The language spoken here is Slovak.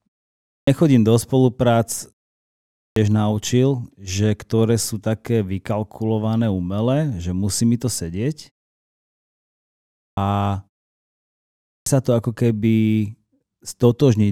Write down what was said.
nechodím do spoluprác, tiež naučil, že ktoré sú také vykalkulované umele, že musí mi to sedieť a sa to ako keby stotožniť